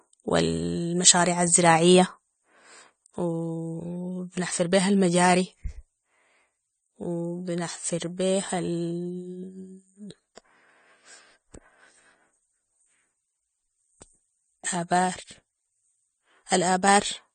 والمشاريع الزراعية و بنحفر بيها المجاري وبنحفر بيها الابار الابار